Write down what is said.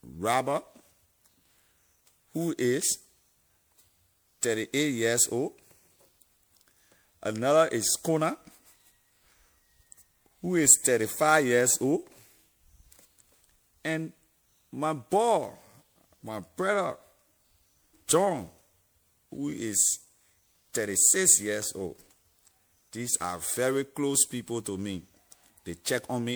robert who is thirly eight years old another is konah who is thirly five years old and my boy my brother john who is thirly six years old these are very close people to me ley check on me